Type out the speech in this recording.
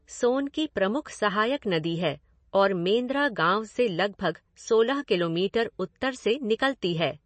सोन की प्रमुख सहायक नदी है और मेंद्रा गाँव से लगभग सोलह किलोमीटर उत्तर से निकलती है।